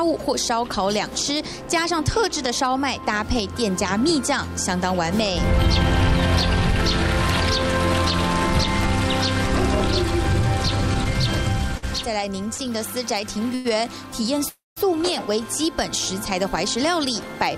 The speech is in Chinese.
物或烧烤两吃，加上特制的烧麦，搭配店家秘酱，相当完美。在宁静的私宅庭园，体验素面为基本食材的怀石料理，摆